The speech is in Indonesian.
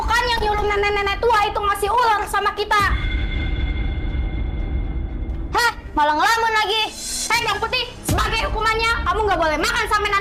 kan yang nyuruh nenek-nenek tua itu ngasih ular sama kita. Heh, malah ngelamun lagi. Hei, yang putih, sebagai hukumannya kamu nggak boleh makan sampai nanti